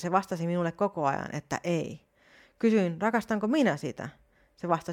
se vastasi minulle koko ajan, että ei. Kysyin, rakastanko minä sitä? Se vastasi